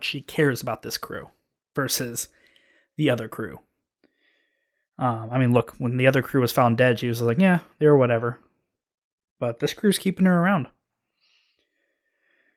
she cares about this crew versus the other crew. Um, I mean, look, when the other crew was found dead, she was like, yeah, they were whatever. But this crew's keeping her around.